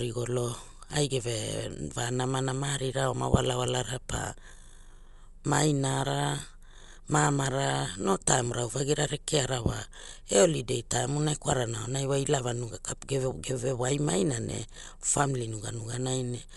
rigolo ai geve va namana ma aria or ma walawala pa ma inara ma amara no taim rauvagira rekeara wa eh holiday taimuna e kwarana